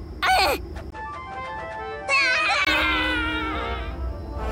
Uh. Ah.